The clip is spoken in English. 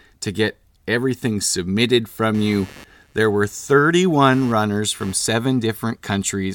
to get everything submitted from you. There were 31 runners from seven different countries.